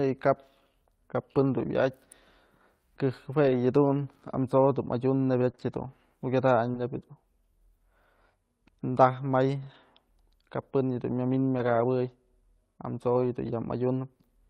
kap, kap pën dun wa'atyë këj jue yëdun amso'o dun madyunëp nebyat jedun mjukyadañ daj may kap pëm yëdun mya min mya kawëy amso dun ya madyunëp.